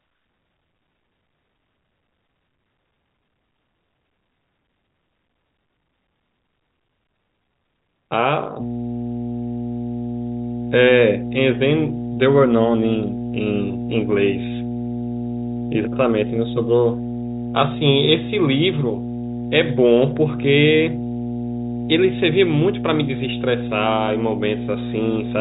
Ah, é. And then they were known em em inglês. Exatamente, não sobrou. Assim, esse livro é bom porque ele servia muito para me desestressar em momentos assim, sabe?